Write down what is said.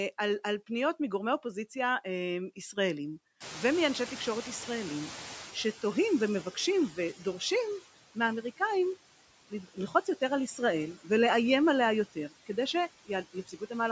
על פניות מגורמי אופוזיציה אה, ישראלים ומאנשי תקשורת ישראלים שתוהים ומבקשים ודורשים מהאמריקאים ללחוץ יותר על ישראל ולאיים עליה יותר כדי שיפסיקו את המהלכים